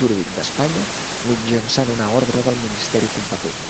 jurídic d'Espanya mitjançant una ordre del ministeri competent.